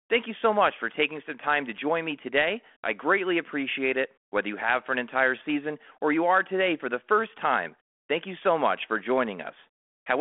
Thank you so much for taking some time to join me today. I greatly appreciate it, whether you have for an entire season or you are today for the first time. Thank you so much for joining us.